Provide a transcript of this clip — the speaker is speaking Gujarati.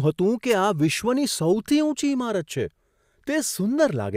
હતું કે આ વિશ્વની સૌથી ઊંચી ઈમારત છે. તે સુંદર લાગે